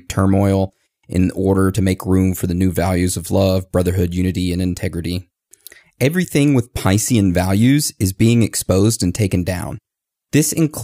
turmoil in order to make room for the new values of love, brotherhood, unity, and integrity. Everything with Piscean values is being exposed and taken down. This includes